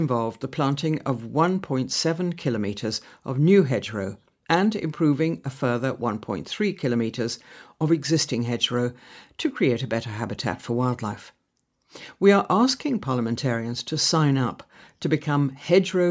involved the planting of 1.7 kilometres of new hedgerow and improving a further 1.3 kilometres of existing hedgerow to create a better habitat for wildlife. We are asking parliamentarians to sign up to become hedgerow